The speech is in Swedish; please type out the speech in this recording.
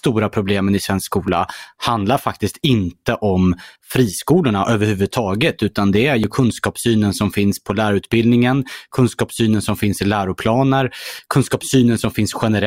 stora problemen i svensk skola handlar faktiskt inte om friskolorna överhuvudtaget, utan det är ju kunskapssynen som finns på lärarutbildningen, kunskapssynen som finns i läroplaner, kunskapssynen som finns generellt